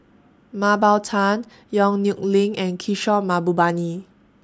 Mah Bow Tan Yong Nyuk Lin and Kishore Mahbubani